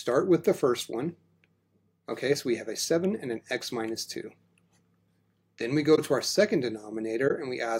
start with the first one. Okay, so we have a 7 and an x minus 2. Then we go to our second denominator and we ask,